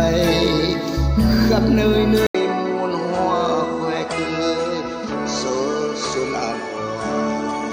bay khắp nơi nơi